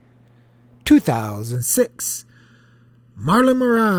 2006. Marlon